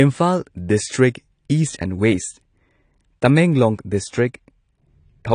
Imphal district east and west Tamenglong district